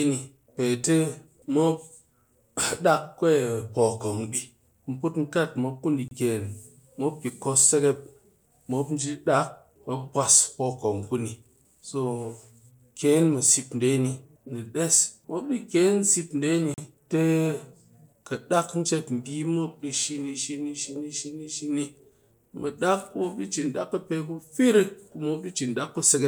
ni pe ti mop dak kwe pokon di mu put mu kat mop kudi ken mop ki kos sekep mop nje dak pwas pokon kuni so ken mɨ seep nde ti ka dak bi di shini-shini mɨ dak ku pe ku fir mop di chin dak kuni seg.